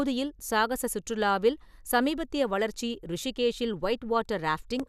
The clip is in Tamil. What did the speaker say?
இப்பகுதியில் சாகச சுற்றுலாவில் சமீபத்திய வளர்ச்சி ரிஷிகேஷில் ஒயிட் வாட்டர் ராஃப்டிங்